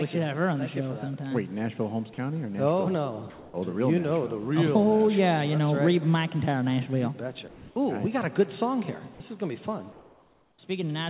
we should you. have her on thank the show sometime. Wait, Nashville, Holmes County, or Nashville? Oh no, oh the real. You Nashville. know the real. Oh Nashville. yeah, you That's know right. Reed McIntyre, Nashville. You betcha. Ooh, we got a good song here. This is gonna be fun. Speaking of